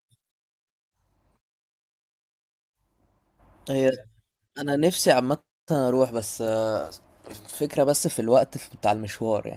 هي انا نفسي عامه اروح بس آه، الفكره بس في الوقت في- بتاع المشوار